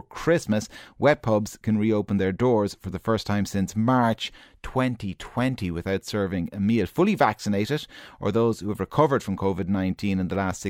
Christmas. Wet pubs can reopen their doors for the first time since March 2020 without serving a meal. Fully vaccinated or those who have recovered from COVID 19 in the last